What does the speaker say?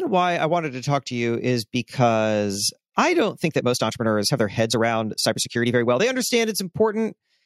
why I wanted to talk to you is because I don't think that most entrepreneurs have their heads around cybersecurity very well. They understand it's important,